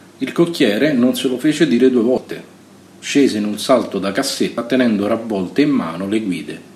Il cocchiere, non se lo fece dire due volte, scese in un salto da cassetta, tenendo ravvolte in mano le guide.